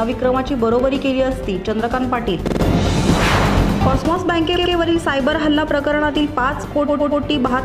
विक्रमाची बरोबरी केली असती चंद्रकांत पाटील कॉस्मॉस बँकेवरील सायबर हल्ला प्रकरणातील पाच कोटी बहात्तर